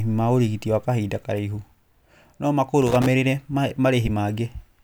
ma ũrigiti wa kahinda karaihu no makũrũgamĩrĩre marĩhi mangĩ.